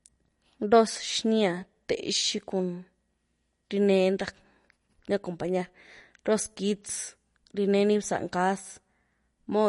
Roz’ xnya, te’xi cun ryneeni racny acompañar, roz’ quitz, rineny bzah ngaz, moly,